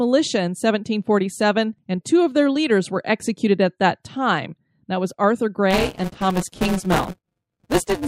militia in 1747, and two of their leaders were executed at that time. That was Arthur Gray and Thomas Kingsmill. This didn't